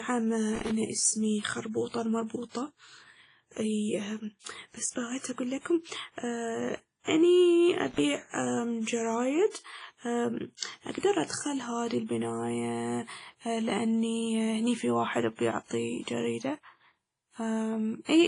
نعم انا اسمي خربوطة المربوطة. إي امم بس بغيت اقول ليكم أني أبيع امم جرايد. اممم أقدر أدخل هذي البناية لأني هني في واحد أبي أعطيع جريدة؟ امم أي